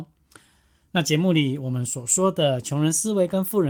那节目里我们所说的穷人思维跟富人